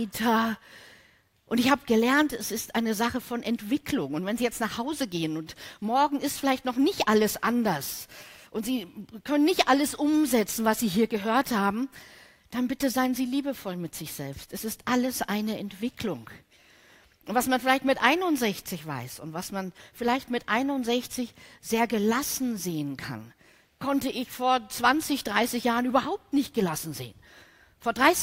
weiter. Und ich habe gelernt, es ist eine Sache von Entwicklung. Und wenn Sie jetzt nach Hause gehen und morgen ist vielleicht noch nicht alles anders und Sie können nicht alles umsetzen, was Sie hier gehört haben, dann bitte seien Sie liebevoll mit sich selbst. Es ist alles eine Entwicklung was man vielleicht mit 61 weiß und was man vielleicht mit 61 sehr gelassen sehen kann, konnte ich vor 20, 30 Jahren überhaupt nicht gelassen sehen. Vor 30